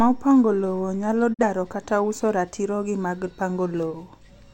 opango lowo nyalo daro kata uso ratirogi mag pango lowo.